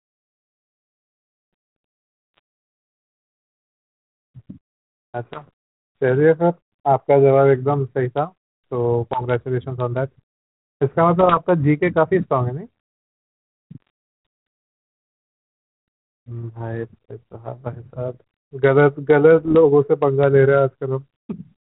अच्छा चलिए फिर आपका जवाब एकदम सही था सो कॉन्ग्रेचुलेशन ऑन दैट इसका मतलब आपका जीके काफी स्ट्रांग है नहीं हम्म, भाई भाई साहब भाई साहब गलत गलत लोगों से पंगा ले रहे हैं आजकल हम